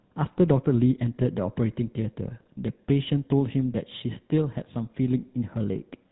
after Doctor Lee entered the operating theatre the patient told him that she still had some feeling in her leg